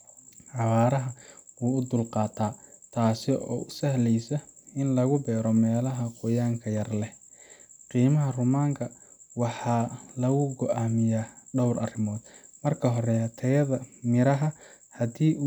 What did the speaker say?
abaarana wuu u dulqaataa, taasoo u sahlaysa in lagu beero meelaha qoyaanka yar leh. Qiimaha rumaanka waxa lagu go’aamiyaa dhowr arrimood. Marka hore, tayada midhaha haddii